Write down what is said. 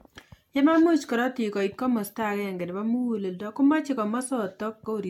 Yememuchi korotik koit komasta agenge nebo muguleldo komache komasatak koristo